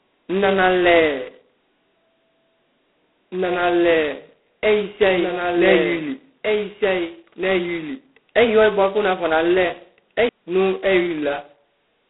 ninanalɛ, ninanalɛ ɛyi siayi nʋ ɛwili, ɛyi wani buaku nafɔ nalɛ, nʋ ɛwilila